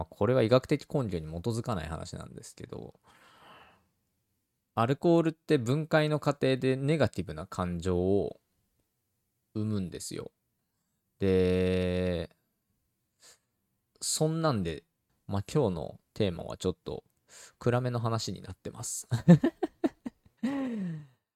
あ、これは医学的根拠に基づかない話なんですけど、アルコールって分解の過程でネガティブな感情を生むんですよ。で、そんなんで、まあ、今日のテーマはちょっと暗めの話になってます。